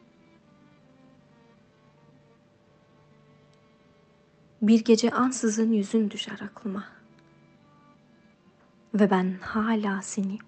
Bir gece ansızın yüzün düşer aklıma. Ve ben hala seni